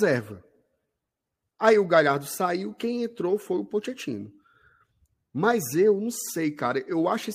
reserva. Aí o Galhardo saiu, quem entrou foi o Pochettino. Mas eu não sei, cara. Eu acho